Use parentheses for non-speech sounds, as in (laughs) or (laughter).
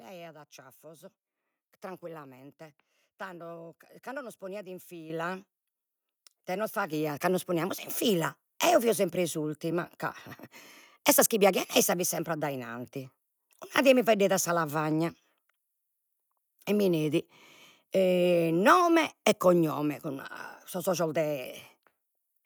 leaiat a ciaffos, tranquillamente, tando cando nos poniat in fila ite nos faghiat, cando nos poniamus in fila eo fio sempre s'ultima, ca (laughs) e sas chi piaghian a issa fin sempre addainanti, una die mi faeddeit a sa lavagna, e mi neit (hesitation) nome e cognome cun a (hesitation) sos ojos de